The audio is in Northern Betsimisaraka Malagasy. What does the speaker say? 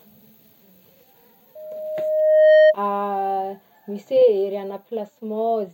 misy e ery anaplasmose,